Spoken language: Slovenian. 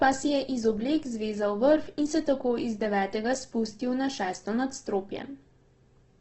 pa si je iz oblek zvezal vrv in se tako iz devetega spustil na šesto nadstropje.